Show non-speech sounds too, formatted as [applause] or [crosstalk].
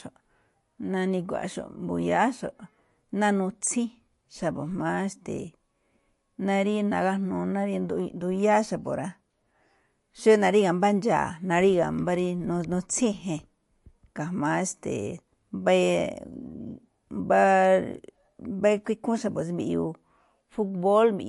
xo̱ꞌ. Na̱ni̱gua̱ꞌxo̱ꞌ mbu̱ya̱á xo̱ꞌ ná nutsín xa̱bo̱ jma̱á esteeꞌ ná ri nagajnuu, ná rí nd- nduyáá xa̱bo̱ rá. Xí naríga̱ mbá ndxa̱a̱, naríga̱ mbá rí nutsín e̱je̱n ga̱jma̱á esteeꞌ [hesitation] mbá kuíkhúún xa̱bo̱ rí mbiꞌyuu fukbóól